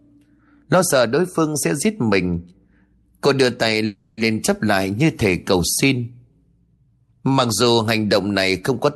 Lo sợ đối phương sẽ giết mình Cô đưa tay lên chắp lại như thể cầu xin Mặc dù hành động này không có